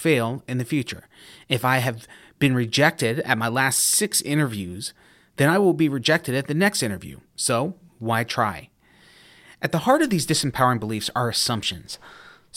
fail in the future. If I have been rejected at my last six interviews, then I will be rejected at the next interview. So, why try? At the heart of these disempowering beliefs are assumptions,